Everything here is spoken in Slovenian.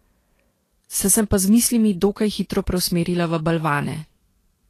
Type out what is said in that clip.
Sem se pa z mislimi dokaj hitro preusmerila v balvane.